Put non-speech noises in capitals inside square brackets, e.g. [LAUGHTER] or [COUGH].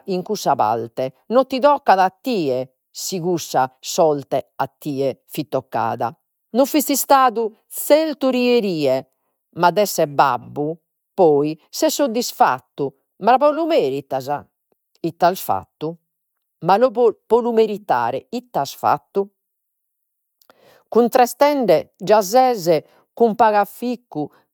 in cussa parte no ti toccat a tie, si cussa sorte a tie fit toccada, no fisti istadu zertu rie rie, ma de essere babbu poi ses suddisfattu, ma pro lu [UNINTELLIGIBLE] it'qas fattu? Ma [HESITATION] pro lu meritare ite as fattu. Cuntrestende già ses cun pagu afficcu